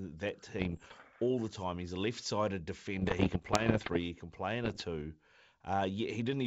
that team all the time. He's a left-sided defender. He can play in a three. He can play in a two. Uh, yet he didn't